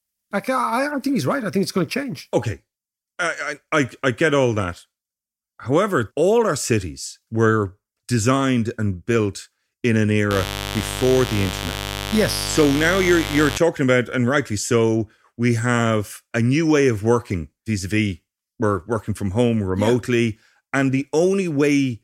I, I think he's right. I think it's going to change. Okay. I, I, I get all that. However, all our cities were designed and built in an era before the internet. Yes. So now you're you're talking about, and rightly so, we have a new way of working vis-a-vis we're working from home remotely. Yeah. And the only way